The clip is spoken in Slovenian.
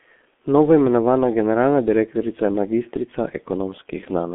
Novoimenovana generalna direktorica je magistrica ekonomskih znanosti.